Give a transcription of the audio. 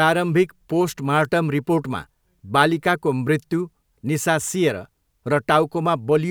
प्रारम्भिक पोस्टमार्टम रिपोर्टमा बालिकाको मृत्यु निसास्सिएर र टाउकोमा बलियो